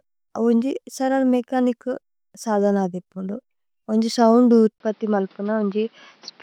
ഔ ഉന്ജി। സരല് മേഛനിച് സദന അദിപന്ദു ഉന്ജി। സോഉന്ദ് ഉത്പഥി മല്പുന ഉന്ജി